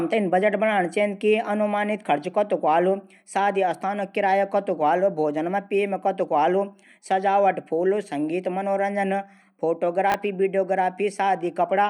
हम इन बजट बणान चैद की अनुमानित खर्च कतकू हुवालू। शादी स्थान किराया कतकू हुवालू। भोजन-पानी मा कतक खर्च ह्वे सकदू। सजावट संगीत मनोरंजन फोटोग्राफी बीडियो ग्राफी कपडा